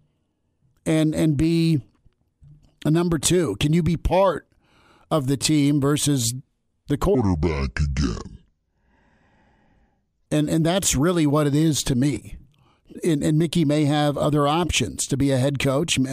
and and be a number 2? Can you be part of the team versus the quarterback again. And and that's really what it is to me. And, and Mickey may have other options to be a head coach.